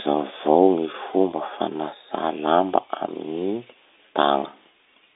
Hazavao gny fomba fanasà lamba amy gny tàgna.